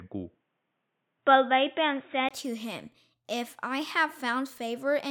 故。” But Laban said to him, "If I have found favor in